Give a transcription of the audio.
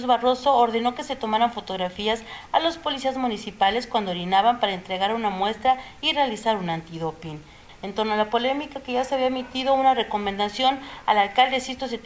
Barroso ordenó que se tomaran fotografías a los policías municipales cuando orinaban para entregar una muestra y realizar un antidoping. En torno a la polémica que ya se había emitido una recomendación al alcalde Sisto